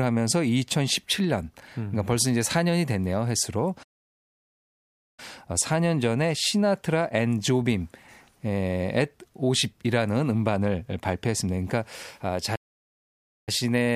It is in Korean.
하면서 2017년 그러니까 음. 벌써 이제 4년이 됐네요 횟수로 4년 어, 전에 시나트라 앤 조빔 앳 50이라는 음반을 발표했습니다. 그러니까 아, 자신의